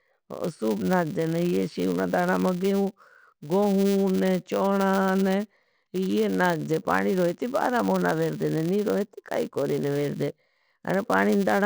सूब नागते हैं, शिवना दाड़ा में गहुं, चोणा नागते हैं, पानी रहते हैं, बारा महना वेरते हैं, नहीं रहते हैं। काई करें वेर दे और में पानी दाड़ा